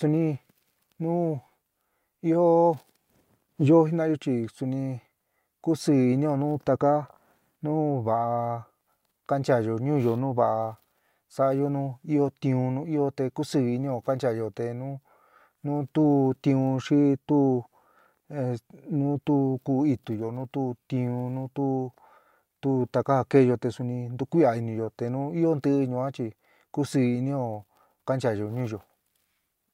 suni nu ɨó yoó jina'ayo chi suni kusɨɨ inɨo nu taka nuu va'a kanchaayo ñúyo nu va'a sa'ayo nu ɨó tiun nu ɨó te kusɨɨ inɨo kanchayo te nu tu tiún xi tu esté nu tu ku ituyo nu tu tiún nu tu taka ja keéyo te suni ntukuia iniyo te nu ɨó ntii yuan chi kusɨɨ inió kanchayo ñúyo.